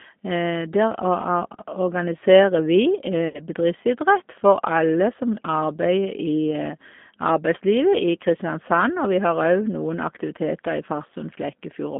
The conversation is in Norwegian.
Der o a organiserer vi bedriftsidrett for alle som arbeider i arbeidslivet i Kristiansand, og vi har òg noen aktiviteter i Farsund, Flekkefjord